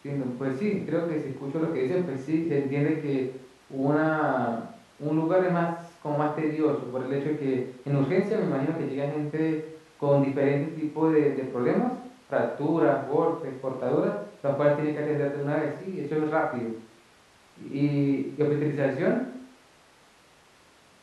Pues sí, creo que si escucho lo que dices, pues sí, se entiende que una, un lugar es más, como más tedioso, por el hecho de que en urgencia me imagino que llega gente con diferentes tipos de, de problemas, fracturas, golpes, cortaduras, los cuales tiene que atender de una vez, sí, eso es rápido. Y, y hospitalización.